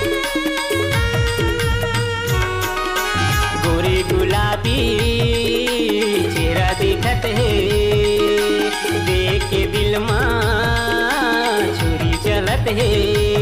गोरे गुलाबी चेहरा दिखत हे देख दिल दिल छुरी चलत हे